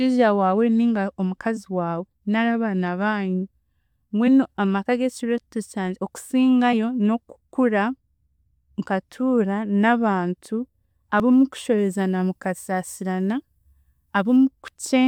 waawe ninga omukazi waawe nari abaana baanyu mbwenu amaka ag'ekirooto kyangye okusingayo n'okukura nkatuura n'abantu abu mukushobezana mukasaasirana, abu mukukyengana,